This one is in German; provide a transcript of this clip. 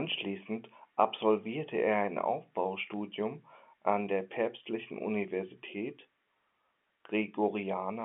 Anschließend absolvierte er ein Aufbaustudium an der Päpstlichen Universität Gregoriana